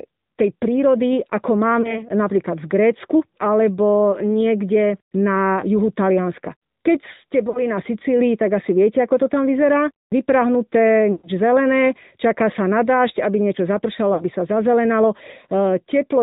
tej prírody, ako máme napríklad v Grécku alebo niekde na juhu Talianska. Keď ste boli na Sicílii, tak asi viete, ako to tam vyzerá. Vyprahnuté, nič zelené, čaká sa na dážď, aby niečo zapršalo, aby sa zazelenalo. E, teplo,